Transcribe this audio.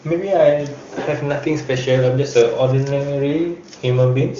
maybe I have nothing special I'm just a ordinary human beings